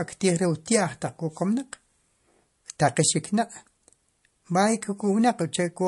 ktij re wu tia'j taq k'o komnaq ktaqix ri knaq bay kuk' wu wanq uche k'o